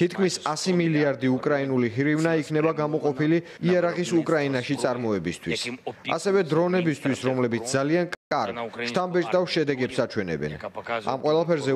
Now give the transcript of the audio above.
თითქმის 100 მილიარდი უკრაინული ჰრივნა იქნება გამოყოფილი იარაღის უკრაინაში წარმოებისთვის. ასევე დრონებისთვის, რომლებიც ძალიან კარგ შტამბეჭდავ შედეგებს აჩვენებენ. ამ ყველაფერზე